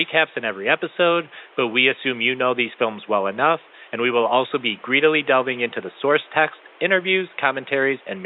recaps in every episode, but we assume you know these films well enough, and we will also be greedily delving into the source text, interviews, commentaries, and